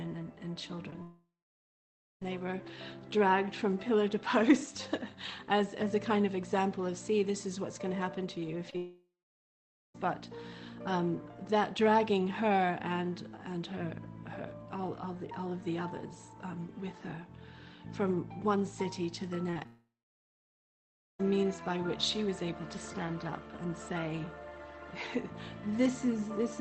and, and, children. they were dragged from pillar to post as, as a kind of example of see, this is what's going to happen to you if you But um, that dragging her and, and her, her all, all, the, all of the others um, with her from one city to the next a means by which she was able to stand up and say, this is this